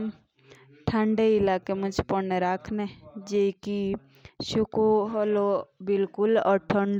थंडे मुंज पोडने रख्ने जेइके बिल्कुल सुखो